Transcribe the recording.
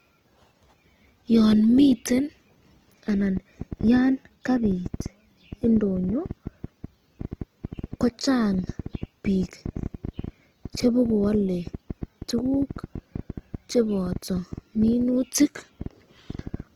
yon miten anan Yan kabit indonyo ko chang bik chebokoale tukuk cheboto minutik